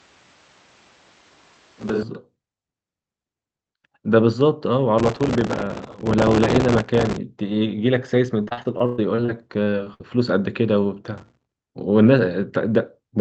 ده ده بالظبط اه وعلى طول بيبقى ولو لقينا مكان يجي لك سايس من تحت الارض يقول لك آه، فلوس قد كده وبتاع والناس ده, ده ده